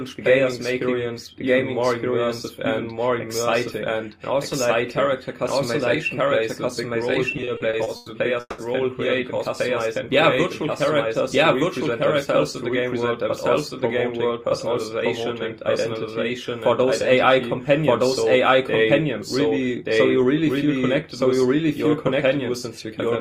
players, making the gaming experience even more immersive and exciting. And also like character customization plays a big role here because players can create and customize, yeah, virtual characters to represent themselves in the game world, but also promoting personalization and identity for those AI companions. So they really, so you really feel connected with your companion since you can then